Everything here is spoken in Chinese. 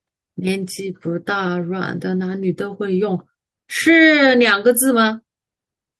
年纪不大，软的男女都会用，是两个字吗？